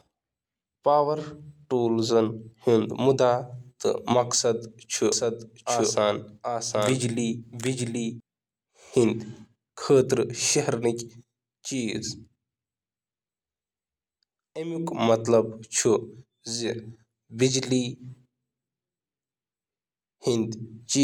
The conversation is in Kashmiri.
کشمیٖری زبانہِ منٛز درسی کتابہِ ہُنٛد مطلب چُھ کیٹاب یُس